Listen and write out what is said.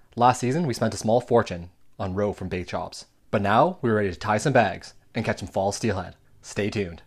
Last season, we spent a small fortune on roe from bait shops. But now, we're ready to tie some bags and catch some fall steelhead. Stay tuned.